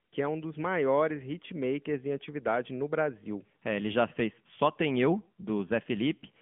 que é um dos maiores hitmakers em atividade no Brasil. É, ele já fez Só Tem Eu, do Zé Felipe,